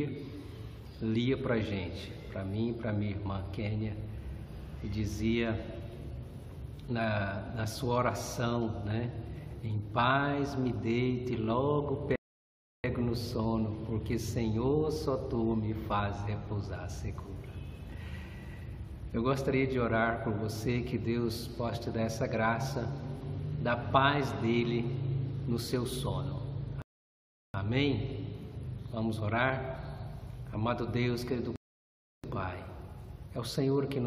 lia para a gente, para mim e para minha irmã Kênia, e dizia na, na sua oração, né? Em paz me deite e logo pego no sono, porque Senhor, só tu me faz repousar segura. Eu gostaria de orar por você, que Deus possa te dar essa graça da paz dele no seu sono. Amém? Vamos orar? Amado Deus, querido Pai, é o Senhor que